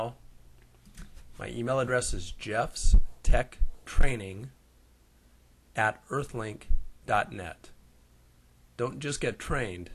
My email address is Jeff's Tech Training at earthlink.net. Don't just get trained,